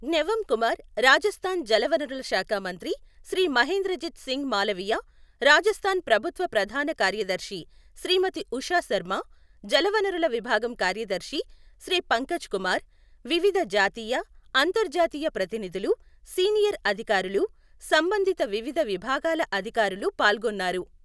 ఙవం కుమార్, రాజస్థాన్ జలవనరుల శాఖ మంత్రి శ్రీ మహేంద్రజీత్ సింగ్ మాలవియ, రాజస్థాన్ ప్రభుత్వ ప్రధాన కార్యదర్శి శ్రీమతి ఉషా శర్మ, జలవనరుల విభాగం కార్యదర్శి శ్రీ పంకజ్ కుమార్, వివిధ జాతీయ, అంతర్జాతీయ ప్రతినిధులు, సీనియర్ అధికారులు, సంబంధిత వివిధ విభాగాల అధికారులు పాల్గొన్నారు.